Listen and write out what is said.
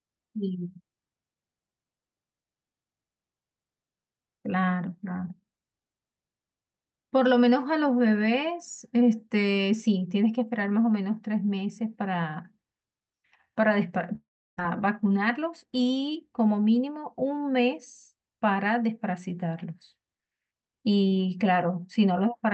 sí, claro, claro. Por lo menos a los bebés, este, sí, tienes que esperar más o menos tres meses para, para, despa- para vacunarlos y como mínimo un mes para desparasitarlos. Y claro, si no los